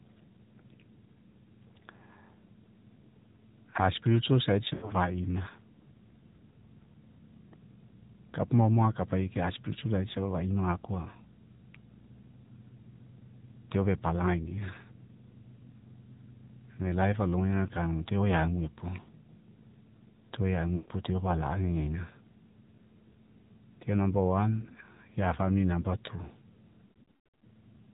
a safa faima. Kapa maoai agakapai kai a safa faima, gakoa, deo fepalaginia. Deo eague puo, deo eague puo, deo fala'agege aino. Deo ia.